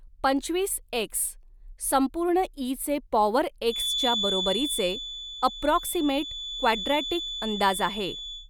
पंचवीस एक्स संपूर्ण इ चे पॉवर एक्स च्या बरोबरीचे अप्रॉक्सिमेट क्वाड्रॅटिक अंदाज आहे.